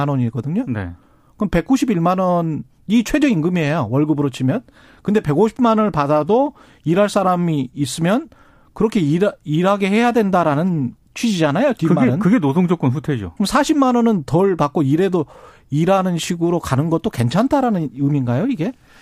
원이거든요. 네. 그럼 191만 원이 최저 임금이에요. 월급으로 치면. 근데 150만 원을 받아도 일할 사람이 있으면 그렇게 일하, 일하게 해야 된다라는 취지잖아요. 뒷말은. 그게, 그게 노동조건 후퇴죠. 그럼 40만 원은 덜 받고 일해도 일하는 식으로 가는 것도 괜찮다라는 의미인가요, 이게?